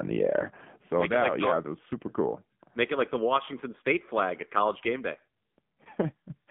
the air. So Make that like yeah, that was super cool. Make it like the Washington State flag at college game day.